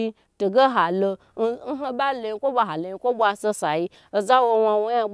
to halo nhoba lo yinkwo bwa hola yinko bwa-se sayi ozawo wan woyi obwa